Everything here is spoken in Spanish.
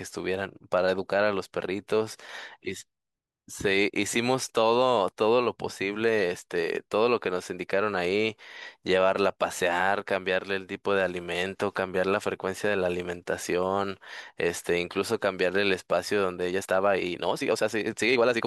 estuvieran, para educar a los perritos. Sí, hicimos todo, todo lo posible, este, todo lo que nos indicaron ahí, llevarla a pasear, cambiarle el tipo de alimento, cambiar la frecuencia de la alimentación, este, incluso cambiarle el espacio donde ella estaba y no, sí, o sea, sí, sigue igual así